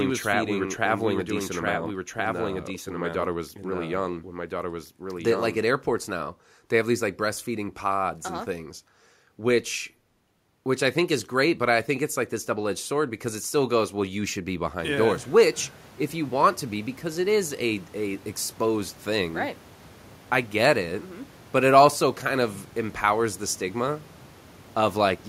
was feeding and we were doing tra we were traveling a decent amount in uh, when my daughter was really young. That like at airports now they have these like breastfeeding pods uh-huh. and things, which which I think is great, but I think it's like this double edged sword because it still goes, well, you should be behind yeah. doors, which if you want to be, because it is a a exposed thing, right? I get it, mm-hmm but it also kind of empowers the stigma of like,